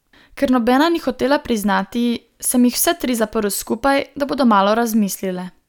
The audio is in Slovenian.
Ker nobena ni hotela priznati, sem jih vse tri zaprl skupaj, da bodo malo razmislile.